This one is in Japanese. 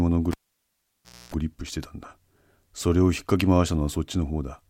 物狂グリップしてたんだ。それを引っかき回したのはそっちの方だ。